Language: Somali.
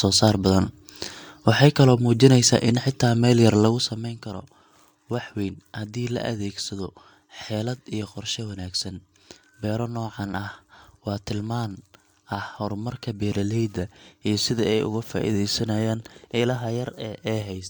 wax-soo-saar badan. Waxay kaloo muujinaysaa in xitaa meel yar lagu samayn karo wax weyn haddii la adeegsado xeelad iyo qorshe wanaagsan. Beero noocan ah waa tilmaan ah horumarka beeraleyda iyo sida ay uga faa’iideysanayaan ilaha yar ee ay